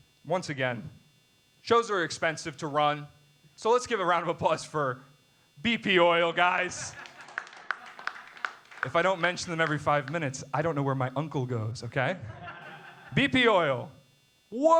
once again, shows are expensive to run. So let's give a round of applause for BP Oil, guys. if I don't mention them every five minutes, I don't know where my uncle goes, okay? BP Oil.